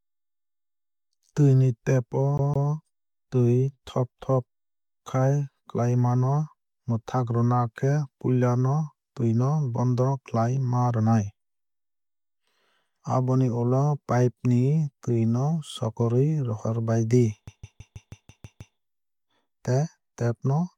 Twui ni tap o twi thop thop khai klaimano mwthakrwna khe puila no twi no bondo khlai ma rwnai. Aboni ulo pipe ni twui no sokorwui rohorbai di tei tap no